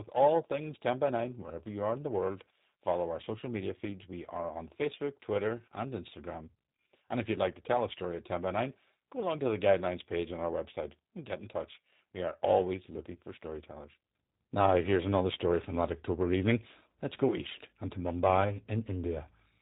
with all things 10 by 9 wherever you are in the world, follow our social media feeds. We are on Facebook, Twitter, and Instagram. And if you'd like to tell a story at 10 by 9, go along to the guidelines page on our website and get in touch. We are always looking for storytellers. Now, here's another story from that October evening. Let's go east and to Mumbai in India.